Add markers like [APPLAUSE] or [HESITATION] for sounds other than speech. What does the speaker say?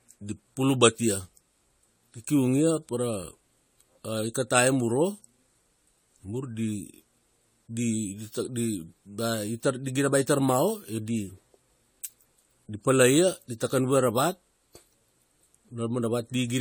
di pulu batia. Di kiungia pa ra [HESITATION] ika time uro, mur di, di, di, ta, bea di gire ba itar mao, di palaia, di takan vue ra vat, na ra mana vat di